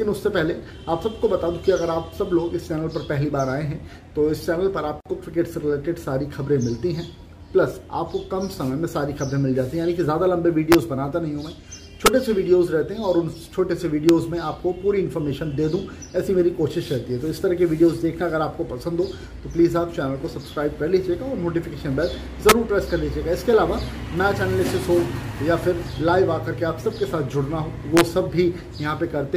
उससे पहले आप सबको बता दूं कि अगर आप सब लोग इस चैनल पर पहली बार आए हैं तो इस चैनल पर आपको क्रिकेट से रिलेटेड सारी खबरें मिलती हैं प्लस आपको कम समय में सारी खबरें मिल जाती हैं यानी कि ज़्यादा लंबे वीडियोस बनाता नहीं हूँ मैं छोटे से वीडियोस रहते हैं और उन छोटे से वीडियोस में आपको पूरी इन्फॉर्मेशन दे दूँ ऐसी मेरी कोशिश रहती है तो इस तरह के वीडियोस देखना अगर आपको पसंद हो तो प्लीज़ आप चैनल को सब्सक्राइब कर लीजिएगा और नोटिफिकेशन बेल ज़रूर प्रेस कर लीजिएगा इसके अलावा मैं चैनल से हो या फिर लाइव आकर के आप सबके साथ जुड़ना हो वो सब भी यहाँ पर करते